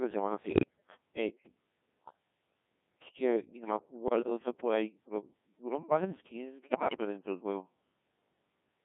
que se llaman así. Eh, que- y no me acuerdo otra por ahí. Pero, fueron varias skins de Marvel dentro del juego.